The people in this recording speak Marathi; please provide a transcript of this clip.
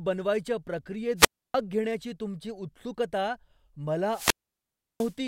बनवायच्या प्रक्रियेत भाग घेण्याची तुमची उत्सुकता मला नव्हती.